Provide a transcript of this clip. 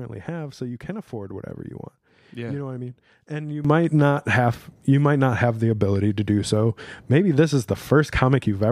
currently have so you can afford whatever you want? Yeah. You know what I mean? And you might not have you might not have the ability to do so. Maybe this is the first comic you've